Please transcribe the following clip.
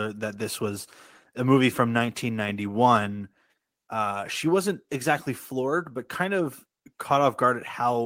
her that this was a movie from 1991. Uh, she wasn't exactly floored, but kind of caught off guard at how